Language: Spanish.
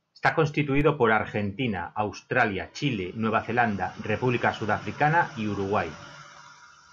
Está constituido por Argentina, Australia, Chile, Nueva Zelanda, República Sudafricana y Uruguay.